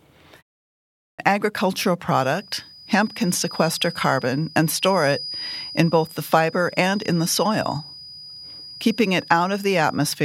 agricultural product, hemp can sequester carbon and store it in both the fiber and in the soil, keeping it out of the atmosphere